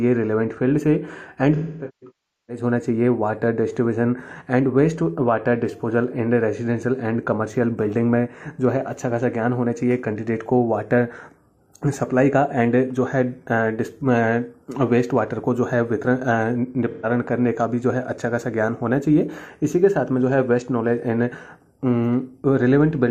relevant field से and जो है कंटेंट को नॉलेज होना चाहिए water distribution and waste water disposal in residential and commercial building में जो है अच्छा खासा ज्ञान होना चाहिए कैंडिडेट को वाटर सप्लाई का एंड जो है वेस्ट वाटर को जो है वितरण निपटारण करने का भी जो है अच्छा खासा ज्ञान होना चाहिए इसी के साथ में जो है वेस्ट नॉलेज एंड रिलेवेंट